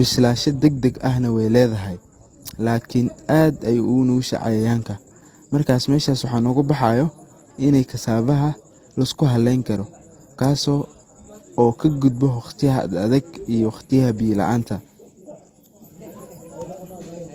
bislansha degdeg eh na way ledahay lakiin aad ayay ugu nugushahay cayayanka, markas meshas waxaa noga baxaayo inay kasafaha lisku Halayn karo kaaso oo kagudbo waqtiyaha ad adeg iyo waqtiyaha biya laanta